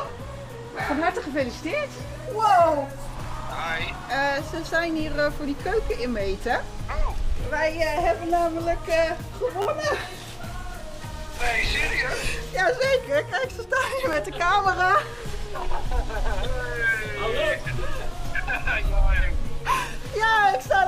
Van harte gefeliciteerd. Wow. Eh, ze zijn hier eh, voor die keuken inmeten. Oh. Wij eh, hebben namelijk gewonnen. Nee, serieus? Ja zeker. kijk, ze staan hier met de camera. Ja, ik sta er